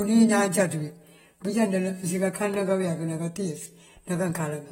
Unú uwí ñaan cat wí bunjá ndalëmësi kankanda kayeek ná kantíis ná kankalëmi